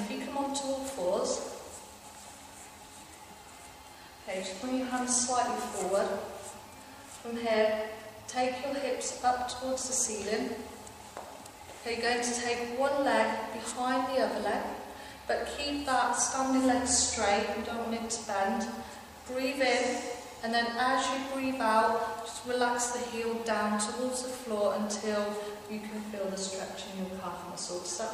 if you come onto all fours, okay, just bring your hands slightly forward. From here, take your hips up towards the ceiling. Okay, you're going to take one leg behind the other leg. But keep that standing leg straight, you don't need to bend. Breathe in, and then as you breathe out, just relax the heel down towards the floor until you can feel the stretch in your calf muscle. Does that